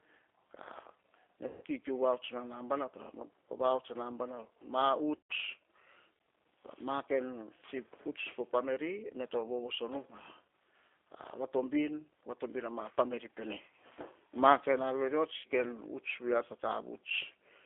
Ka, ene kikiu vahots nu a nabana, pa valots a nabana, ma huts, ma kain tsi huts po fameli, ene to vovoso nu pa va tobin, va tobin a ma fameli pene. Ma kain ar verio, tsi kain huts verio to tavusts,